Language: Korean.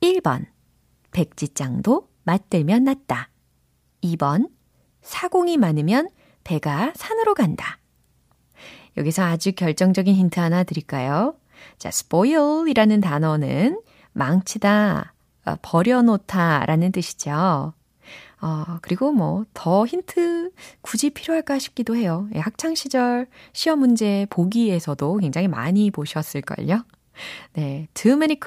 1번. 백지장도 맛들면 낫다. 2번. 사공이 많으면 배가 산으로 간다. 여기서 아주 결정적인 힌트 하나 드릴까요? 자, spoil 이라는 단어는 망치다, 어, 버려놓다 라는 뜻이죠. 어, 그리고 뭐 더 힌트 굳이 필요할까 싶기도 해요. 예, 학창 시절 시험 문제 보기에서도 굉장히 많이 보셨을걸요. 네, Too Many